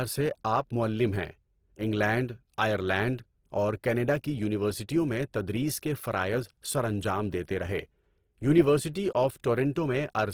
سے آپ معلم ہیں۔ انگلینڈ، آئرلینڈ اور کینیڈا کی یونیورسٹیوں میں تدریس کے فرائض سر انجام دیتے رہے۔ یونیورسٹی آف ٹورنٹو میں